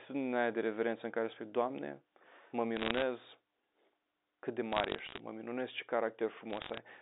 atitudinea aia de reverență în care spui, Doamne, mă minunez cât de mare ești tu, mă minunez ce caracter frumos ai,